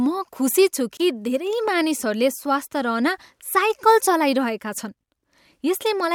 म खुसी छु कि धेरै मानिसहरूले स्वस्थ रहन साइकल चलाइरहेका छन्। यसले मलाई